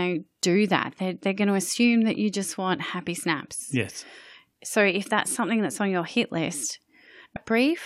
to do that. They're, they're going to assume that you just want happy snaps. Yes. So if that's something that's on your hit list, that brief,